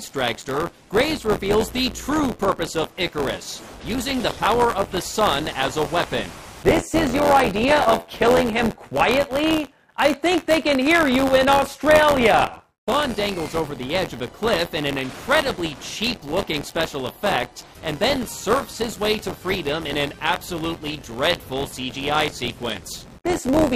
dragster, Graves reveals the true purpose of Icarus, using the power of the sun as a weapon. This is your idea of killing him quietly? I think they can hear you in Australia. Bond dangles over the edge of a cliff in an incredibly cheap-looking special effect, and then surfs his way to freedom in an absolutely dreadful CGI sequence. This movie